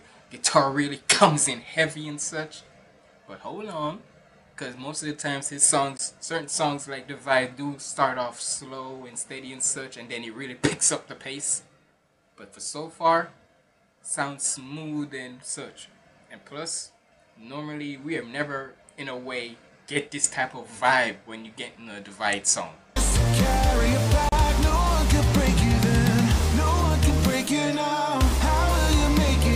guitar really comes in heavy and such. But hold on because most of the times his songs, certain songs like The Vibe, do start off slow and steady and such, and then it really picks up the pace. But for so far, sounds smooth and such. And plus, normally we have never, in a way, get this type of vibe when you get in a Divide song.